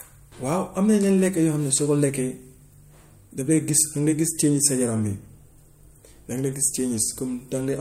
Waaw am na yenn lekk yoo xam ne soo ko lekkee dangay gis dangay gis change sa yaram bi dangay gis change comme dangay